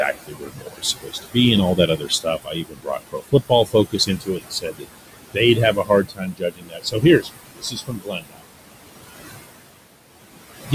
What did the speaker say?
exactly where Moore is supposed to be and all that other stuff. I even brought Pro Football Focus into it and said that they'd have a hard time judging that. So here's this is from Glenn now.